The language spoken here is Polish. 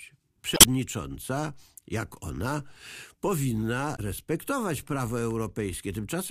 przewodnicząca, jak ona, powinna respektować prawo europejskie. Tymczasem